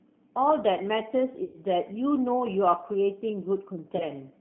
all that matters is that you know you're creating good content